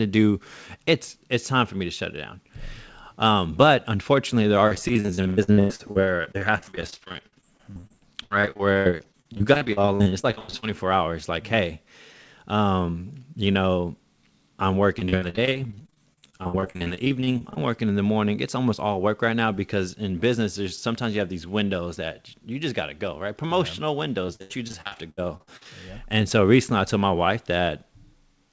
do it's it's time for me to shut it down um, but unfortunately there are seasons in business where there has to be a sprint right where you gotta be all in it's like almost 24 hours like hey um, you know i'm working during the day I'm working in the evening. I'm working in the morning. It's almost all work right now because in business, there's sometimes you have these windows that you just got to go, right? Promotional yeah. windows that you just have to go. Yeah. And so recently, I told my wife that